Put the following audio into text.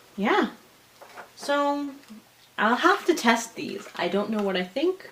yeah. So I'll have to test these. I don't know what I think.